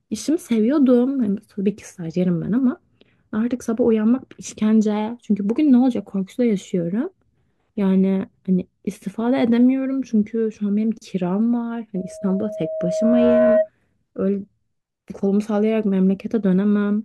İşimi seviyordum. Hani tabii ki stajyerim ben ama artık sabah uyanmak bir işkence. Çünkü bugün ne olacak korkusuyla yaşıyorum. Yani hani istifade edemiyorum çünkü şu an benim kiram var. Hani İstanbul'da tek başımayım. Öyle kolumu sallayarak memlekete dönemem.